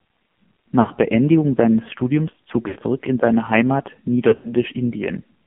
Nach Beendigung seines Studiums zog zurück in seine Heimat Niederländisch-Indien.